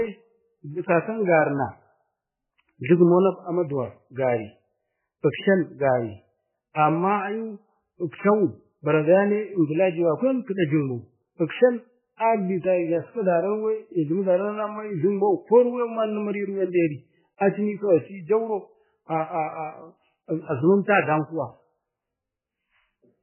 sasam garina jlugmon a maduwa gari, iktlan gari amma ayu ikltau baragayane inglajiwakwen kida jlugmou, iktlam ardita gaski dara irwan amma jlugman jouro aci azummamta dan huwa.